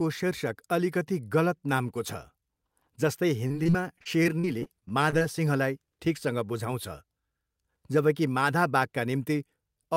शीर्षक अलिकति गलत नामको छ, जस्तै हिन्दीमा शेरनीले मादा सिँहलाई ठिकसँग बुझाउँछ, जबकि मादा बाघका निम्ति